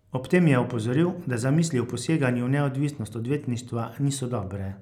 Ob tem je opozoril, da zamisli o poseganju v neodvisnost odvetništva niso dobre.